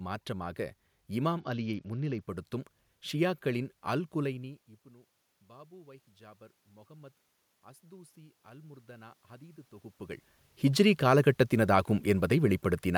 மாற்றமாக இமாம் அலியை முன்னிலைப்படுத்தும் ஷியாக்களின் அல்குலைனி இப்னு பாபுவைஹ் ஜாபர் மொகமத் அஸ்தூஸி அல்முர்த்தனா ஹதீது தொகுப்புகள் ஹிஜ்ரி காலகட்டத்தினதாகும் என்பதை வெளிப்படுத்தினார்.